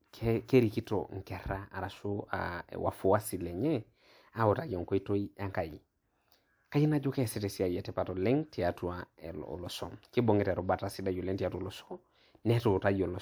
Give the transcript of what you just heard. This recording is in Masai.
kerikito inkera arashuu wafuasi lenye ooutaki enkoitoi Enkai kayieu najo kiasita esia sidai tiatua olosho kibung'ita erubata sidai oleng tiatua olosho neetuutayie